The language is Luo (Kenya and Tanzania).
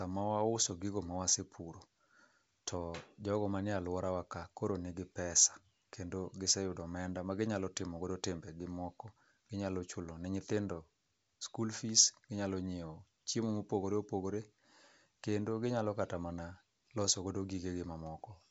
sama wauso gigo ma wasepuro, to jogo mani e alworawa ka, koro nigi pesa. Kendo giseyudo omenda ma ginyalo timo godo timbegi moko. Ginyalo chulo ne nyithindo school fees, ginyalo nyiewo chiemo mopogore opogore, kendo ginyalo kata mana loso go gigegi mamoko